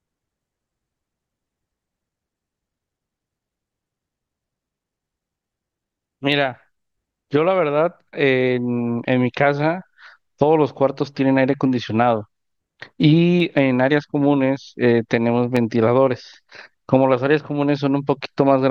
Mira, yo la verdad, en, en mi casa todos los cuartos tienen aire acondicionado y en áreas comunes eh, tenemos ventiladores. Como las áreas comunes son un poquito más